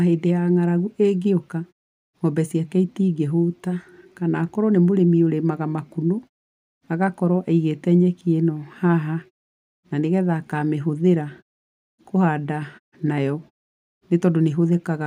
hĩndĩ ya ng'aragu ĩngĩũka, ng'ombe ciake itingĩhũta. Kana akorwo nĩ mũrĩmi ũrĩmaga makunũ agakorwo aigĩte nyeki ĩno haha na nĩ getha akamĩhũthĩra kũhanda nayo nĩ tondũ nĩ ĩhũthĩkaga